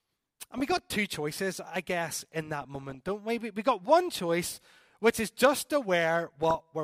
And we got two choices, I guess, in that moment, don't we? We got one choice, which is just to wear what we're